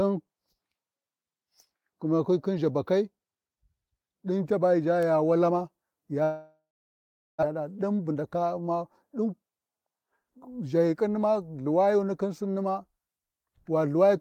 kumakhi khi ʒabakai, ɗin taba ʒhaya wal ya yaɗa ɗin bu ndakakhi din bu ɗi ʒe ʒhahi ƙuinna Lthuwayi yuni khin Sinni ma, wa Lthuwayi